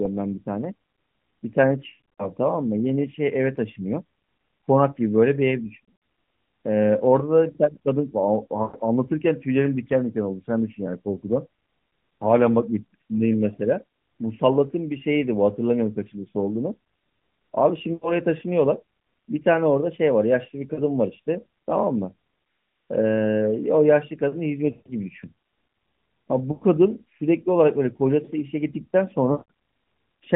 ben bir tane. Bir tane çift var abi tamam mı? Yeni şey eve taşınıyor. Konak gibi böyle bir ev düşün. Ee, orada da bir tane kadın Aa, anlatırken tüylerim diken diken oldu. Sen düşün yani korkudan. Halen bak etkisindeyim mesela. Musallat'ın bir şeyiydi bu hatırlamıyorum kaçıncısı olduğunu. Abi şimdi oraya taşınıyorlar. Bir tane orada şey var. Yaşlı bir kadın var işte. Tamam mı? Ee, o yaşlı kadını hizmetçi gibi düşün. Ama bu kadın sürekli olarak böyle kocası işe gittikten sonra şey